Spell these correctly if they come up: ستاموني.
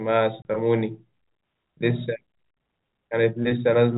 اسمها ستاموني لسه كانت لسه نازلة